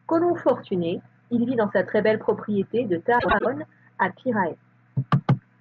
Colon fortuné, il vit dans sa très belle propriété de Taaone à Pirae.